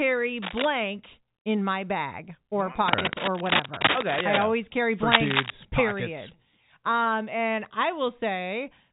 carry blank in my bag or pockets right. or whatever. Okay, yeah. I yeah. always carry blank. For dudes, period. Pockets. Um, and I will say